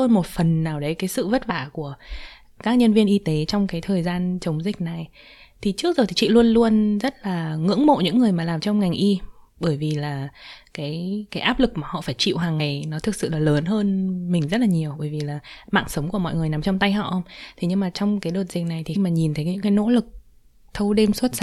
một phần nào đấy cái sự vất vả của các nhân viên y tế trong cái thời gian chống dịch này thì trước giờ thì chị luôn luôn rất là ngưỡng mộ những người mà làm trong ngành y bởi vì là cái cái áp lực mà họ phải chịu hàng ngày nó thực sự là lớn hơn mình rất là nhiều bởi vì là mạng sống của mọi người nằm trong tay họ không thì nhưng mà trong cái đợt dịch này thì mà nhìn thấy những cái nỗ lực thâu đêm suốt